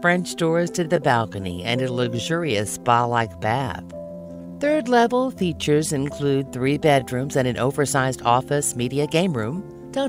French doors to the balcony and a luxurious spa like bath. Third level features include three bedrooms and an oversized office media game room, don't